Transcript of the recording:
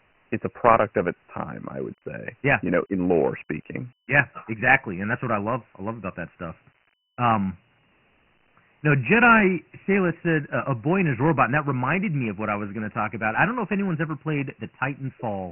it's a product of its time, I would say. Yeah. You know, in lore speaking. Yeah, exactly. And that's what I love. I love about that stuff. Um, you know, Jedi Salus said uh, a boy and his robot, and that reminded me of what I was going to talk about. I don't know if anyone's ever played the Titanfall. Uh,